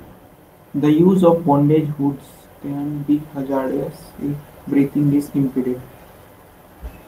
The use of bondage hoods can be hazardous if breathing is impeded.